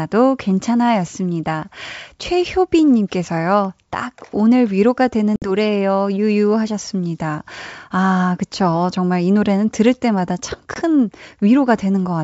괜찮아였습니다. 최효빈님께서요, 딱 오늘 위로가 되는 노래예요. 유유 하셨습니다. 아, 그쵸. 정말 이 노래는 들을 때마다 참 큰 위로가 되는 것